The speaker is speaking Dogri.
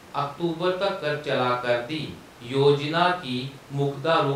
अक्तूबर तक्कर चला करदी योजना गी मुकदा रूप